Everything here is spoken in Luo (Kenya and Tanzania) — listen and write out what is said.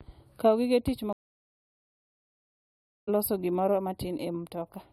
Kaw gige tich moko loso gimoro matin e mtoka.